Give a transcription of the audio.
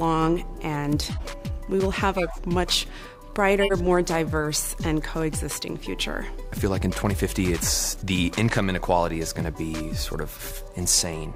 along and we will have a much brighter, more diverse, and coexisting future. I feel like in 2050, it's the income inequality is going to be sort of insane.